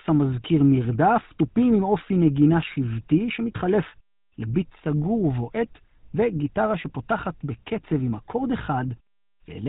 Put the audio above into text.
המזכיר מרדף, תופים עם אופי נגינה שבטי שמתחלף לביט סגור ובועט, וגיטרה שפותחת בקצב עם אקורד אחד, ואליה